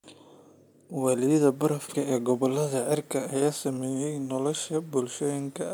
Waayida barafka ee gobollada cirifka ayaa saameeya nolosha bulshooyinka